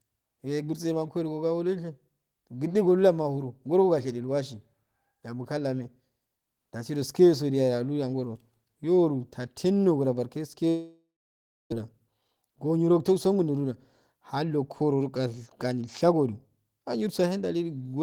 yo lbirse lh mankoyoju akogu wale she ginda alloru mahuru goro ogashe illiwashi yamohan lame jasi sikeyoso jiyalla angoro yo uru tatain nogo ja barkeskesou jonja go niro josungon jata halung oro gani gani shago ju a nirsoyaye jaliji